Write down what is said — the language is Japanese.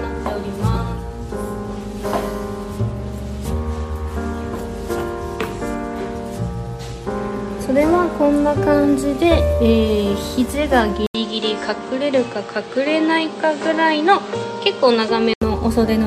なっておりますそれはこんな感じで、えー、肘がギリギリ隠れるか隠れないかぐらいの結構長めのお袖の